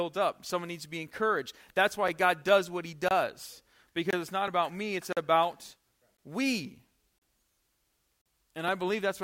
built up, someone needs to be encouraged. That's why God does what He does, because it's not about me, it's about we. And I believe that's